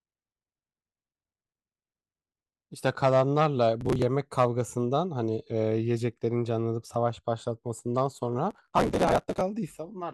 İşte kalanlarla bu yemek kavgasından hani e, yiyeceklerin canlanıp savaş başlatmasından sonra hangileri hayatta kaldıysa onlarla